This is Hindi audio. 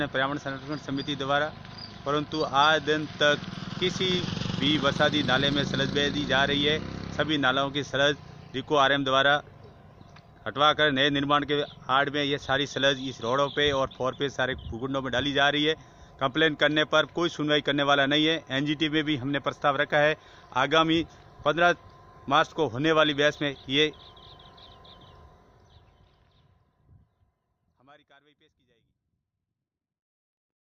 पर्यावरण संरक्षण समिति द्वारा परंतु आज दिन तक किसी भी वसादी नाले में सलज बह दी जा रही है सभी नालों की सलज रिको आर द्वारा हटवा कर नए निर्माण के आड़ में ये सारी सलज इस रोडों पे और फोर पे सारे भूखंडों में डाली जा रही है कंप्लेन करने पर कोई सुनवाई करने वाला नहीं है एनजीटी में भी हमने प्रस्ताव रखा है आगामी पंद्रह मार्च को होने वाली बहस में ये हमारी कार्रवाई पेश की जाएगी